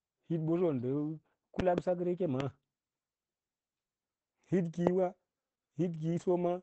hifɓoso ndə kulaksakre ke maa ndə hit kiiyowa, hit kiisiyo ma